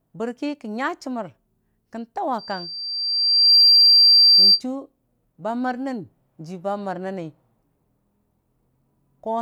bərki kən nya chəmmər kən tauwa kang mən chʊ ba mər nən jiiba mənənni